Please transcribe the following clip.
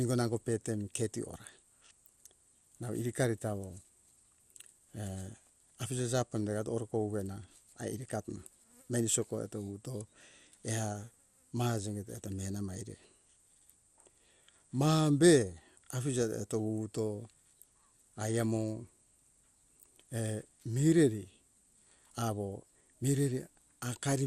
ningo nango petemi ketu ora nau irikari tawo afije jape de ato oro kove na ai irikatona meni sokowa eto wuto eha mazimi beto mihena maije maham be afije eto wuwuto aemo mireri awo mireri hakarim